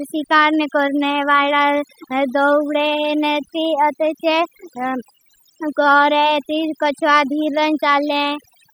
शीकार ने करने वाइड़ा। दोवड़े ने ती अते चे कच्छवा धीरा चाले।